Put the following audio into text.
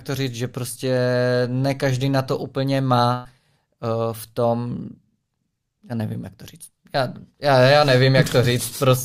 to říct, že prostě ne každý na to úplně má uh, v tom, já nevím jak to říct já, já, já nevím, jak to říct, prostě